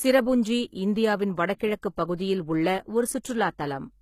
சிரபுஞ்சி இந்தியாவின் வடகிழக்குப் பகுதியில் உள்ள ஒரு சுற்றுலாத் தலம்.